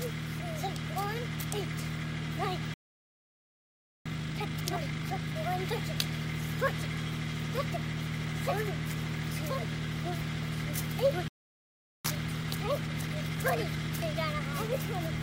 on eight, nine, ten, eleven, twelve, one, thirteen, fourteen, fifteen, sixteen, seventeen, eighteen, nineteen, twenty. I